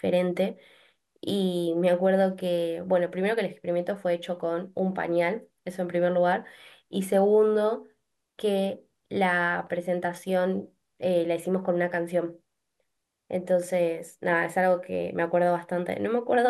diferente. Y me acuerdo que, bueno, primero que el experimento fue hecho con un pañal, eso en primer lugar, y segundo que la presentación eh, la hicimos con una canción. Entonces, nada, es algo que me acuerdo bastante. No me acuerdo